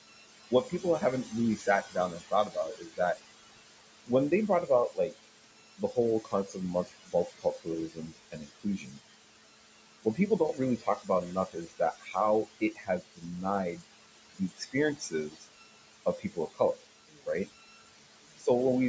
what people haven't really sat down and thought about is that when they brought about like the whole concept of multiculturalism and inclusion. What people don't really talk about enough is that how it has denied the experiences of people of color, mm-hmm. right? Mm-hmm. So when we